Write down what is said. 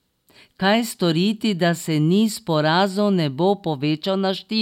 Kaj storiti, da se niz porazov ne bo povečal na štiri?